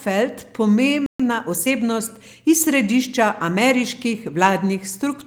Felt, pomembna osebnost iz središča ameriških vladnih struktur.